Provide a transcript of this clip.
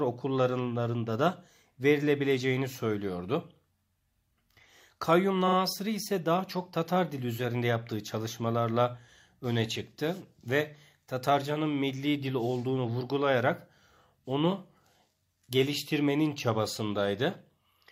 okullarında da verilebileceğini söylüyordu. Kayyum Nasri ise daha çok Tatar dili üzerinde yaptığı çalışmalarla öne çıktı ve Tatarcanın milli dil olduğunu vurgulayarak onu geliştirmenin çabasındaydı.